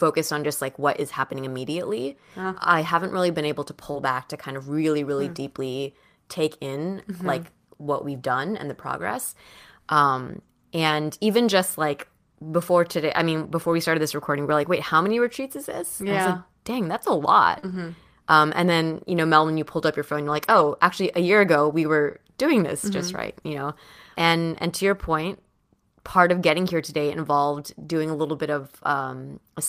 focused on just like what is happening immediately. Uh. I haven't really been able to pull back to kind of really, really mm. deeply take in mm-hmm. like what we've done and the progress. Um, and even just like before today, I mean, before we started this recording, we are like, wait, how many retreats is this? Yeah. Like, dang, that's a lot. Mm-hmm. Um, and then, you know, Mel, when you pulled up your phone, you're like, oh, actually, a year ago, we were doing this mm-hmm. just right, you know? And, and to your point, part of getting here today involved doing a little bit of um, a